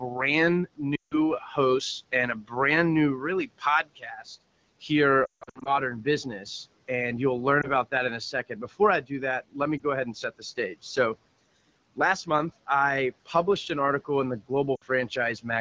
brand new host and a brand new, really, podcast here on Modern Business. And you'll learn about that in a second. Before I do that, let me go ahead and set the stage. So, last month, I published an article in the Global Franchise